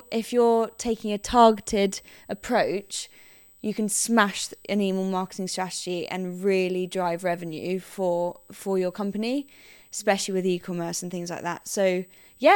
if you're taking a targeted approach, you can smash an email marketing strategy and really drive revenue for for your company, especially with e-commerce and things like that. So, yeah,